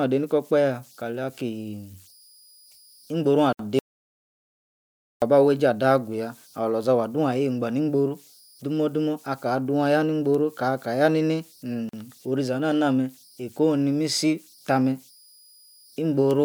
adei nikor-okpahe, yah, kala-kiii ingborone adei baweji adah agu-yah, aworlaza wah dun- ayah ni-ingboru aka yah-nini utimmm, orizi-ah-nah-nah meh, eikone imimisi, tah-meh, ingborone